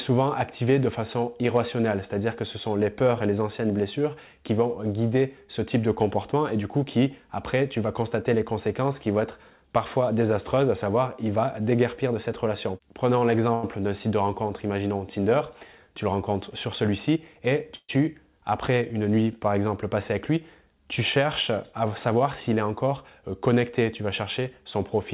souvent activé de façon irrationnelle, c'est-à-dire que ce sont les peurs et les anciennes blessures qui vont guider ce type de comportement et du coup qui, après, tu vas constater les conséquences qui vont être parfois désastreuses, à savoir il va déguerpir de cette relation. Prenons l'exemple d'un site de rencontre, imaginons Tinder, tu le rencontres sur celui-ci et tu, après une nuit par exemple passée avec lui, tu cherches à savoir s'il est encore euh, connecté. Tu vas chercher son profil,